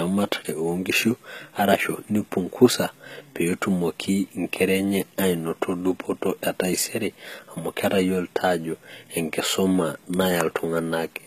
eramatare oonkishu arashu nipiungusa pee etumoki inkera enya anoto dupoto etaisere. amu etayiolito aajo enkisuma naya iltunganak